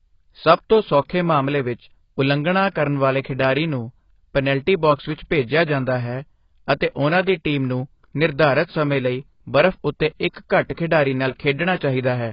ਸਭ ਤੋਂ ਸੌਖੇ ਮਾਮਲੇ ਵਿੱਚ, ਉਲੰਘਣਾ ਕਰਨ ਵਾਲੇ ਖਿਡਾਰੀ ਨੂੰ ਪੈਨਲਟੀ ਬਾਕਸ ਵਿੱਚ ਭੇਜਿਆ ਜਾਂਦਾ ਹੈ ਅਤੇ ਉਹਨਾਂ ਦੀ ਟੀਮ ਨੂੰ ਨਿਰਧਾਰਤ ਸਮੇਂ ਲਈ ਬਰਫ ਉੱਤੇ ਇੱਕ ਘੱਟ ਖਿਡਾਰੀ ਨਾਲ ਖੇਡਣਾ ਚਾਹੀਦਾ ਹੈ।